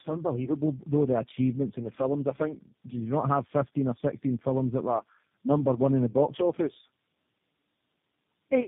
unbelievable, though, the achievements in the films. I think, did you not have 15 or 16 films that were number one in the box office?